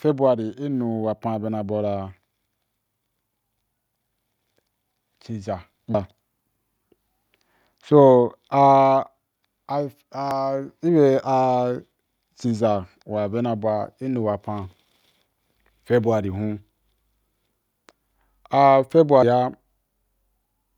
febuary i nu wapan bea na bau dan jiza jiza so ibe a jiza wa bea na ba i nu wapan february hun, a february’a